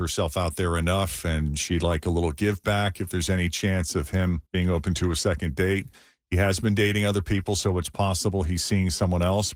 herself out there enough and she'd like a little give back if there's any chance of him being open to a second date. He has been dating other people, so it's possible he's seeing someone else,